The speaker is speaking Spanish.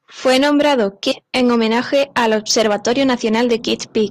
Fue nombrado Kitt Peak en homenaje al Observatorio Nacional de Kitt Peak.